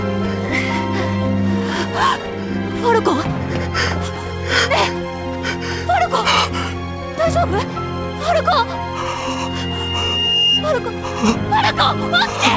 ファルコファルコ大丈夫ハルコルコルコてね